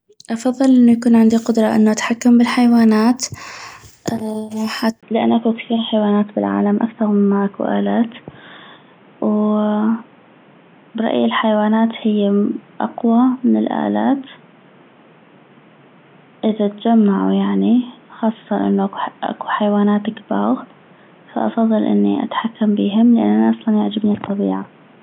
افضل انو يكون عندي قدرة انو اتحكم بالحيوانات لان اكو كثيغ حيوانات بالعالم اكثغ ما اكو الالات وبرايي الحيوانات هيم اقوى من الالات اذا تجمعو يعني خاصتا اكو حيوانات كباغ فافضل اني اتحكم بيهم لان انا اصلا يعجبني الطبيعة